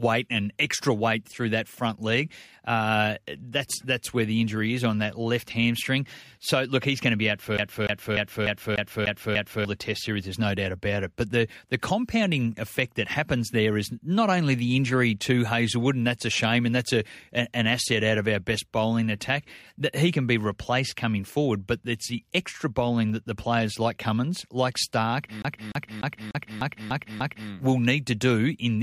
weight and extra weight through that front leg. Uh, that's, that's where the injury is on that left hamstring. So, look, he's going to be out for the test series. There's no doubt about it. But the, the compounding effect that happens there is not only the injury to Hazlewood, and that's a shame, and that's a, an asset out of our best bowling attack, that he can be replaced coming forward, but it's the extra bowling that the players like Cummins, like Starc, mm. will need to do in